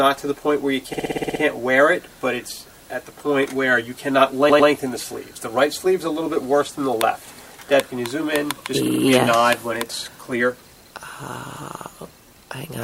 not to the point where you can't wear it, but it's at the point where you cannot lengthen the sleeves. The right sleeve's a little bit worse than the left. Deb, can you zoom in? Just yeah. nod when it's clear. Uh, hang